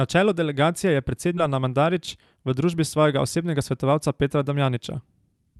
Na čelu delegacije je predsednik Milana Mandarić v družbi svojega osebnega svetovalca Petra Damjanića.